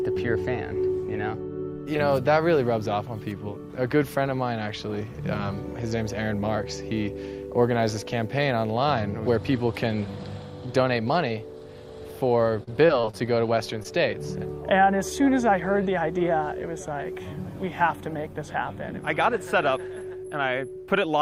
a pure fan, you know? You know, that really rubs off on people. A good friend of mine, actually, um, his name's Aaron Marks. He organized this campaign online where people can donate money for Bill to go to Western States. And as soon as I heard the idea, it was like, we have to make this happen. I got it set up and I put it